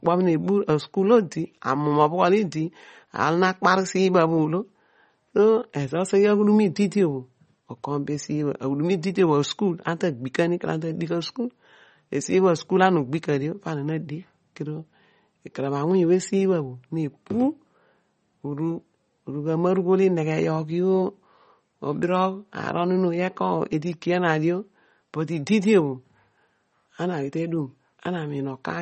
nebur amuum obhoghol idi ana tu asi ah aami